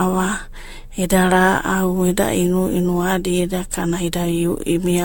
roava, eda nanu, eda, inu'inu adiedaka naida imia